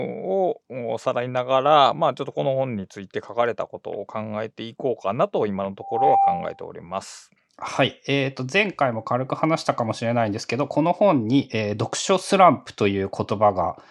をおさらいながら、まあ、ちょっとこの本について書かれたことを考えていこうかなと今のところは考えております。はい。えっ、ー、と、前回も軽く話したかもしれないんですけど、この本に、えー、読書スランプという言葉が